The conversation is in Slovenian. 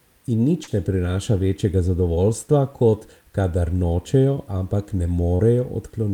In nič ne prinaša večjega zadovoljstva, kot kadar nočejo, ampak ne morejo